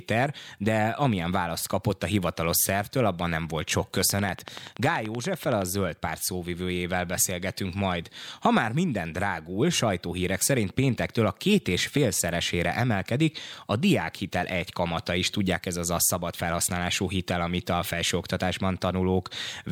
Péter, de amilyen választ kapott a hivatalos szervtől, abban nem volt sok köszönet. Gály Józseffel a Zöld Párt szóvivőjével beszélgetünk majd. Ha már minden drágul, sajtóhírek szerint péntektől a két és félszeresére emelkedik, a diákhitel egy kamata is, tudják ez az a szabad felhasználású hitel, ami amit a felsőoktatásban tanulók